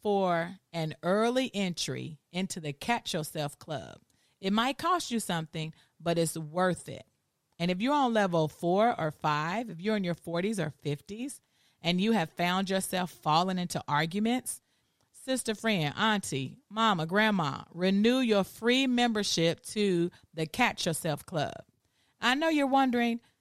for an early entry into the Catch Yourself Club. It might cost you something, but it's worth it. And if you're on level four or five, if you're in your 40s or 50s, and you have found yourself falling into arguments, sister, friend, auntie, mama, grandma, renew your free membership to the Catch Yourself Club. I know you're wondering,